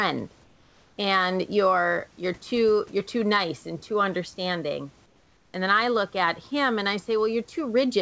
friend and you're you're too you're too nice and too understanding. And then I look at him and I say, "Well, you're too rigid.